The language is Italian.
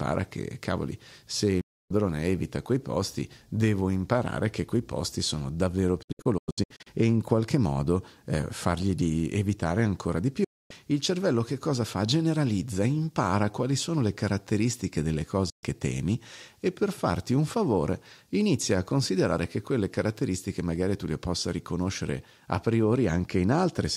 impara che, cavoli, se il padrone evita quei posti, devo imparare che quei posti sono davvero pericolosi e in qualche modo eh, fargli di evitare ancora di più. Il cervello che cosa fa? Generalizza, impara quali sono le caratteristiche delle cose che temi e per farti un favore inizia a considerare che quelle caratteristiche magari tu le possa riconoscere a priori anche in altre